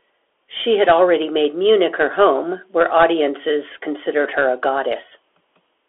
She had already made Munich her home, where audiences considered her a goddess.